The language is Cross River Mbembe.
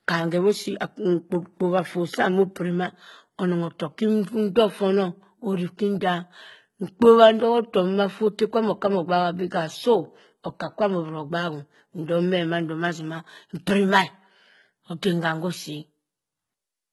ham ghewosi nkpobha ffort sam. Anang otok khintokfonong. Arip khintah. Mkpobha ntogho atok ffo ottekwam okam obena bii kha so o. okankwam abri ogbaghum. Ndok meh mando masi ma opiri mah e. adem kham hosii.